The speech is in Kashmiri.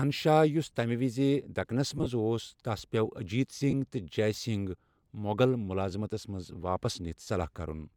شہنشاہ یُس تمہِ وِزِ دكنس منز اوس تس پیٛوٚو اجیت سِنگھ تہٕ جے سِنگھ مۄغل مُلٲذِمتس منز واپس نِتھ صلح كرُن ۔